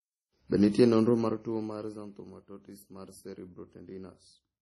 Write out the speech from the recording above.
Be nitie nonro mar tuwo mar xanthomatosis mar cerebrotendinous?